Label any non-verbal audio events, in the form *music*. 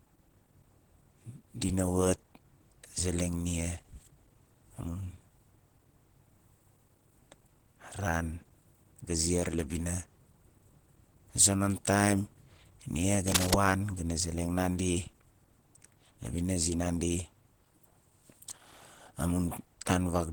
diva wat zeleng nia *unintelligible* a ran ga ziar la bina a zonon taim nia ga na wan zeleng nandi la bina zinandi amun tan